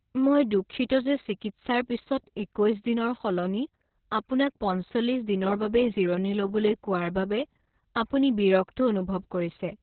মই দুঃখিত যে চিকিৎসাৰ পিছত একৈছ দিনৰ সলনি আপোনাক পঞ্চল্লিছ দিনৰ বাবে জিৰণি ল'বলৈ কোৱাৰ বাবে আপুনি বিৰক্ত অনুভৱ কৰিছে